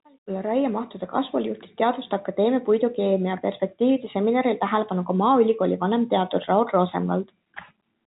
Võimalikule raiemahtude kasvule juhtis Teaduste Akadeemia puidukeemia perspektiivide seminaril tähelepanu ka Maaülikooli vanemteadur Raul Rosenvald.